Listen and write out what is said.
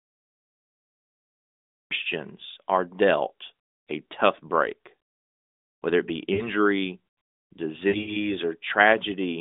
Christians are dealt a tough break, whether it be injury, disease, or tragedy,